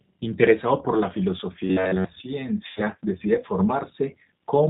Interesado por la filosofía de la ciencia decide formarse como